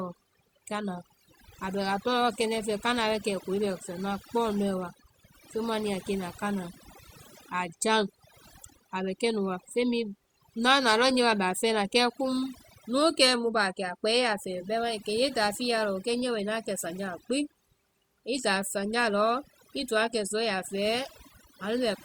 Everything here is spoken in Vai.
lɔɔ kána. A tɔ lɔɔ kɛndɛ́ feŋ. kánaa bɛ kɛkoe bɛ suɔ kpɔ lɔdnɔ́ wa. feŋ mu ani yaa kee na kánaa a jáŋ, a bɛ kɛnu wa, feŋ bhii, ŋna na lɔɔ niyɛ wa ŋ mbɛ a fɛɛ na oo, núu kia wae mu baa kia a kpɛ a ya fɛɛ, kɛ nye i táa fiya lɔ oo, kɛ niyɛ wae a na wa kɛ sanjá lɔ gbi, i sanjá lɔɔ i to wa kɛ suɔ i yaa fɛɛ, anu bɛ